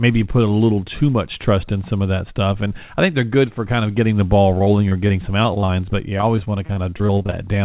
maybe put a little too much trust in some of that stuff. And I think they're good for kind of getting the ball rolling or getting some outlines, but you always want to kind of drill that down